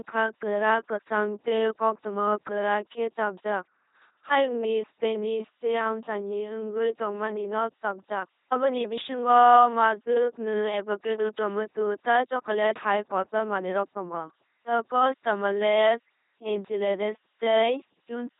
wngkha kwrak kwchang tei koktwmao kwrak khe chapjak. Hayungni Spanish tei amchaini wngwi tongmani no chapjak. Aboni bisingo majwk mwng avocado tomato tei chocolate hai kotor manwirok tongo. Tacos tamales enchiladas tei